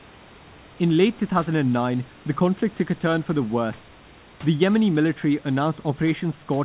In late 2009, the conflict took a turn for the worse. The Yemeni military announced Operation Scorched